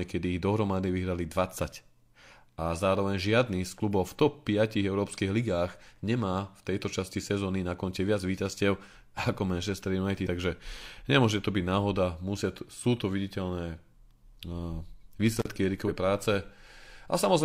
kedy ich dohromady vyhrali 20. A zároveň žiadny z klubov v top 5 európskych ligách nemá v tejto časti sezóny na konte viac víťazstiev ako Manchester United, takže nemôže to byť náhoda, musia, sú to viditeľné eh, výsledky Erikovej práce, a samozrejme,